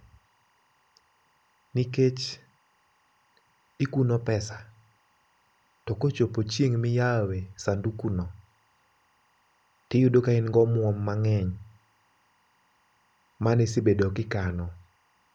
nikech ikuno [pesa], to kochopo chieng' miyawe [sanduku] no, tiyudo kain gomuom mang'eny, manisebedo kikano.